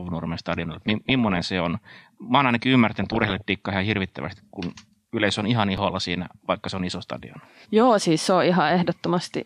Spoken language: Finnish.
Paavunurmen stadionilla. Mimmonen se on? Mä oon ainakin ymmärtänyt, turhille tikkaa ihan hirvittävästi, kun yleisö on ihan iholla siinä, vaikka se on iso stadion. Joo, siis se on ihan ehdottomasti